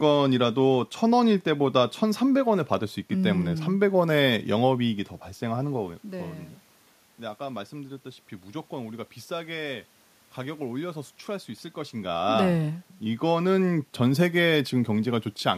물건이라도 천 원일 때보다 천 삼백 원을 받을 수 있기 때문에 음. 삼백 원의 영업이익이 더 발생하는 네. 거거든요. 네. 근데 아까 말씀드렸다시피 무조건 우리가 비싸게 가격을 올려서 수출할 수 있을 것인가? 네. 이거는 전 세계 지금 경제가 좋지